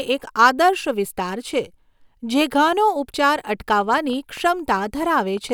એક આદર્શ વિસ્તાર છે, જે ઘાનો ઉપચાર અટકાવવાની ક્ષમતા ધરાવે છે.